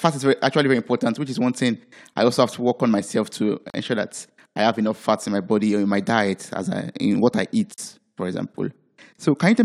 is very, actually very important, which is one thing I also have to work on myself to ensure that I have enough fats in my body or in my diet, as I, in what I eat, for example. So can you tell